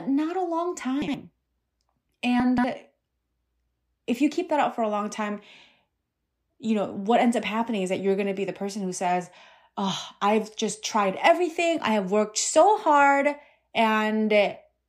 not a long time. And if you keep that up for a long time, you know, what ends up happening is that you're going to be the person who says, Oh, I've just tried everything. I have worked so hard and